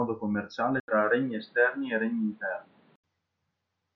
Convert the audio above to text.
commerciale tra regni esterni e regni interni.